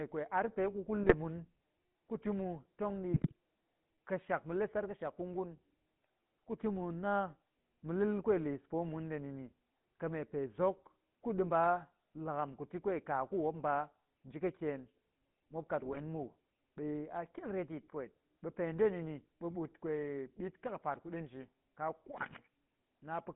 kwee ar pee ku ku le mun ku ti mu tong ɗi kɨshak, mu le sar kɨshak ku ngun ku ti mu naa mu le kwee liis poo mun ndeni ni kɨ mee pee zok ku ɗi mbaa lakam, tu ti kwee kaa ku mop mbaa nji kɨkyeen, mop kat wen muw. ɗe a kyeel retyit pwet. ɗe pee ndeni ni, ɓe ɓut kwee ɓit kakapaat ku ɗi nji, kwaan, naa pɨ